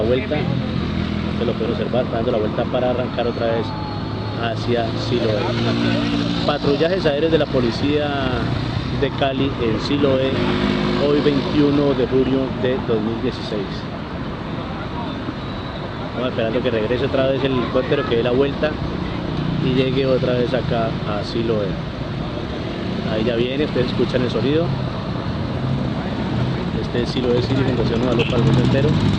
vuelta se este lo puedo observar dando la vuelta para arrancar otra vez hacia Siloé patrullajes aéreos de la policía de Cali en Siloé hoy 21 de julio de 2016 estamos esperando que regrese otra vez el helicóptero que dé la vuelta y llegue otra vez acá a Siloé ahí ya viene, ustedes escuchan el sonido este es Siloé, Siloé Fundación Nueva Lopa, el mundo entero